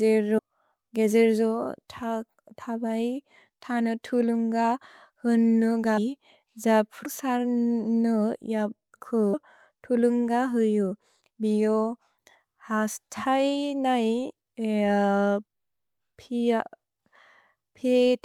गेजेर्रो, गेजेर्रो तबय् थन तुलुन्ग हुनु दबुरुन्ग् सर्नयप् कु तुलुन्ग हुयु। भियो हस् तय् नै पिअ